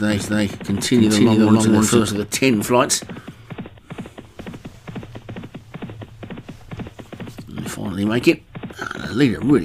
as they continue the long run to the first of the 10 flights. And they finally make it. And the leader really